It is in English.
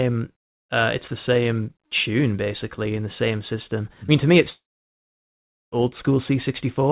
same uh, it's the same tune basically in the same system. I mean, to me, it's old school C64, mm.